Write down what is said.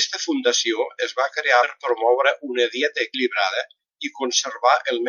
Aquesta fundació es va crear per promoure una dieta equilibrada i conservar el